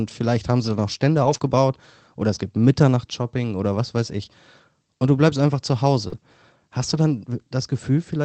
vielleicht haben sie da noch Stände aufgebaut oder es gibt Mitternacht-Shopping oder was weiß ich. Und du bleibst einfach zu Hause. Hast du dann das Gefühl, vielleicht